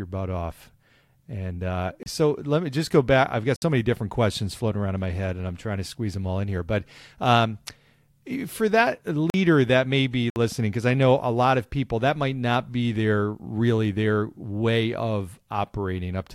your butt off, and uh, so let me just go back. I've got so many different questions floating around in my head, and I'm trying to squeeze them all in here. But um, for that leader that may be listening, because I know a lot of people that might not be their really their way of operating up to